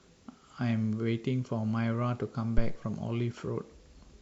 I Am waiting For Myra to Come Back from Olive Road